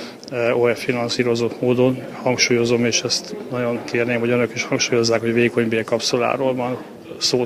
e, OF finanszírozott módon. Hangsúlyozom, és ezt nagyon kérném, hogy önök is hangsúlyozzák, hogy vékony bélkapszuláról van szó,